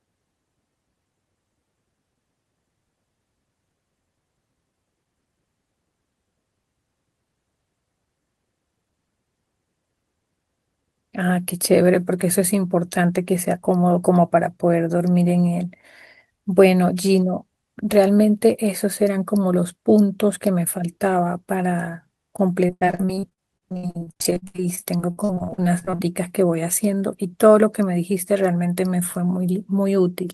Ah, qué chévere, porque eso es importante que sea cómodo como para poder dormir en él. Bueno, Gino, realmente esos eran como los puntos que me faltaba para completar mi, mi checklist. Tengo como unas noticas que voy haciendo y todo lo que me dijiste realmente me fue muy, muy útil.